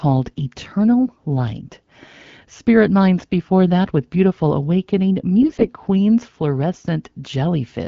called Eternal Light. Spirit Minds before that with Beautiful Awakening, Music Queen's Fluorescent Jellyfish.